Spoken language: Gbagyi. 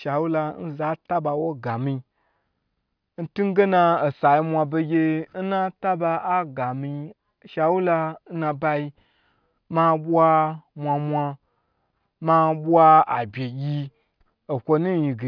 Shawura nza taba wo gami ntugena osa mwa begye n na taba a gama shawara nna ba yi ma bwa mwa mwa ma bwa abye gyi okwonu yin